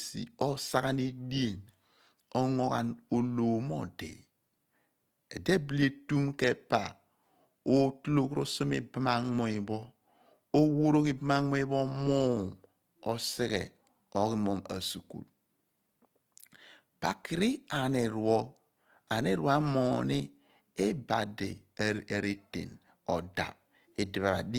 esi osaghan edien ongo ghan olhom mo odi edi ebile etum pa ootologh rusuma ibamanmuny pho r'owurogh ibananmuny pho muum osi ghe oghi mom asukui pakiri anir pho anir pho amoogh ni ibadi areten odaph idipho adinya